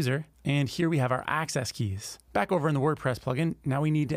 user, and here we have our access keys. Back over in the WordPress plugin, now we need to